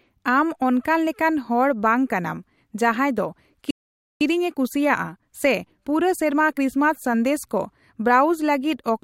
ᱟᱢ ᱚᱱᱠᱟᱱ ᱞᱮᱠᱟᱱ ᱦᱚᱲ ᱵᱟᱝ ᱠᱟᱱᱟᱢ ᱡᱟᱸᱦᱟᱭ ᱫᱚ ᱠᱤᱨᱤᱧ ᱮ ᱠᱩᱥᱤᱭᱟᱜᱼᱟ ᱥᱮ ᱯᱩᱨᱟᱹ ᱥᱮᱨᱢᱟ ᱠᱨᱤᱥᱢᱟᱥ ᱥᱟᱸᱫᱮᱥ ᱠᱚ ᱵᱨᱟᱩᱡ ᱞᱟᱹᱜᱤᱫ